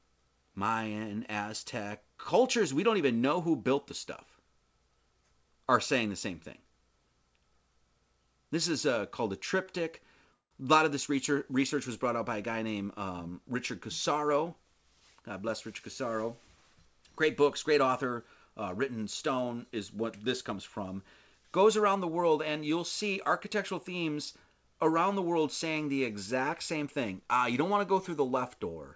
Mayan, Aztec, cultures we don't even know who built the stuff are saying the same thing. This is uh, called a triptych. lot of this research was brought out by a guy named um, Richard Cassaro. God bless Richard Cassaro. Great books, great author. Uh, written in stone is what this comes from. Goes around the world, and you'll see architectural themes around the world saying the exact same thing. Ah, you don't want to go through the left door.